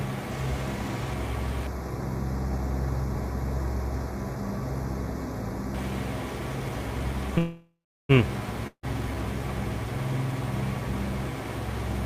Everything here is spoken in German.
hm.